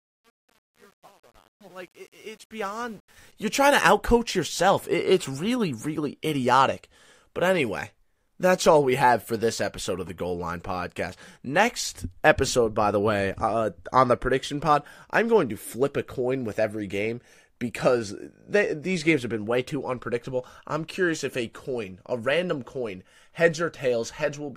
first down. Weird you're stuff up. going on. like it, it's beyond. You're trying to outcoach yourself. It, it's really, really idiotic. But anyway, that's all we have for this episode of the Goal Line Podcast. Next episode, by the way, uh, on the prediction pod, I'm going to flip a coin with every game because they, these games have been way too unpredictable. I'm curious if a coin, a random coin, heads or tails. Heads will be